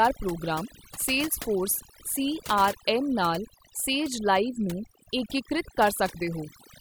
Programme Salesforce C. R. M. ਨਾਲ 'Sage Live' ਨੂੰ ਏਕੀਕ੍ਰਿਤ ਕਰ ਸਕਦੇ ਹੋ।